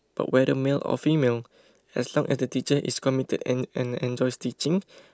but whether male or female as long as the teacher is committed and and enjoys teaching